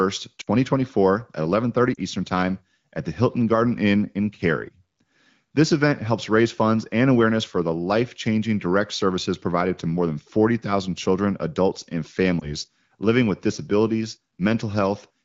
1st, 2024 at 11:30 Eastern Time at the Hilton Garden Inn in Cary. This event helps raise funds and awareness for the life-changing direct services provided to more than 40,000 children, adults, and families living with disabilities, mental health,